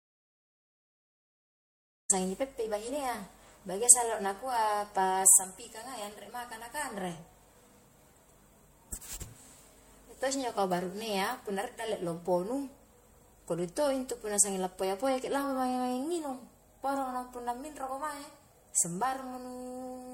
sanging ni peppe i bahine a, bagia sallo nakua pa sampikanga anre maka na kanre, iya to isse injo kau baru'nea punna rie dalle lomponu, kodi to' intu punna seng la poya-poya ki lampa mange-mange nginung, pora mo naung punna minro ko mae, sembarangmo nu